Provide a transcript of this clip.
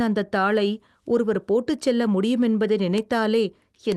அந்தத் தாளை ஒருவர் போட்டுச் செல்ல முடியுமென்பதை நினைத்தாலே